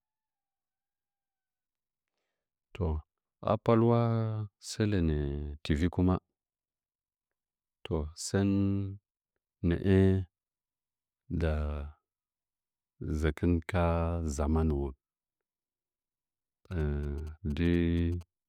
toh wa patwa sə lənə tivi to sən nə'ə nda nzəkɨn kaa zamanuwən dɨ